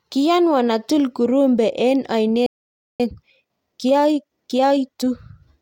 kiyonwon atul kurumbe eng' oinet kiaoitu